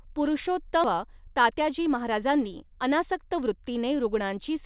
पुरुषोत्तम तात्याजी महाराजांनी अनासक्त वृत्तीने रुग्णांची